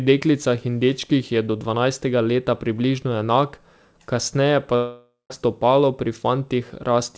deklicah in dečkih je do dvanajstega leta približno enak, kasneje pa stopalo pri fantih rasti